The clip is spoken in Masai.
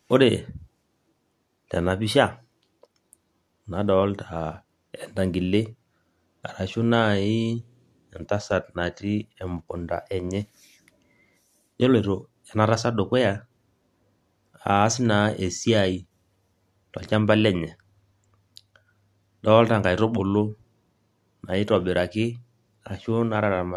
Ore tenapisha, nadolta entankile arashu entasat natii emukunda enye. Neloito enatasat dukuya aas naa esiai tolchamba lenye. Adolta nkaitubulu naitobiraki ashu nataramataki,